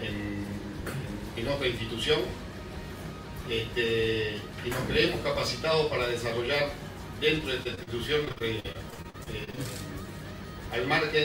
otra institución este, y nos creemos capacitados para desarrollar dentro de esta institución eh, al margen